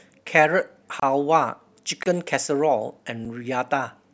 Carrot Halwa Chicken Casserole and Raita